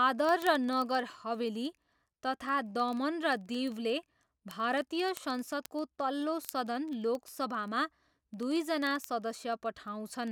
दादरा र नगर हवेली तथा दमन र दीवले भारतीय संसदको तल्लो सदन लोकसभामा दुईजना सदस्य पठाउँछन्।